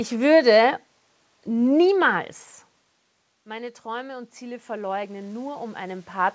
Ich würde niemals meine Träume und Ziele verleugnen, nur um einem Partner